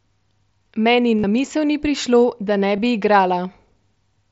Meni na misel ni prišlo, da ne bi igrala.